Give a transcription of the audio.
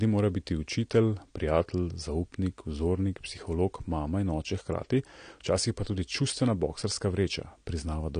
mora biti učitelj, prijatelj, zaupnik, vzornik, psiholog, mama in oče hkrati, včasih pa tudi čustvena boksarska vreča, priznava